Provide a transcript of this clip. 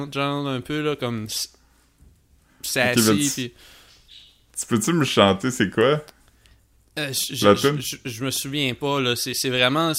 genre un peu là, comme sassy. Ben, tu, peux-tu me chanter c'est quoi? Euh, je me souviens pas là. C'est vraiment